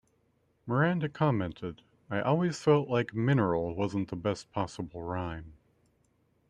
Miranda commented: I always felt like 'mineral' wasn't the best possible rhyme.